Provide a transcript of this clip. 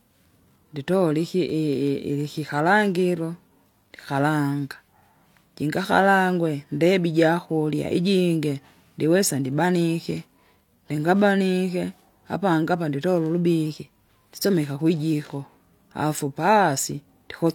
nditole iki- i- i- ilikikalangilo, ndikalanga, jingakarangwe ndebi jakurya ijinge ndiwesa ndibanike, ndingabanike, apangi apa nditola ulubike, ndisomeka kwijiko, afu pasi ndikosya